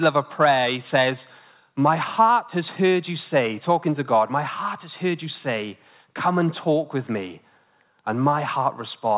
of a prayer, he says, My heart has heard you say, talking to God, my heart has heard you say, Come and talk with me. And my heart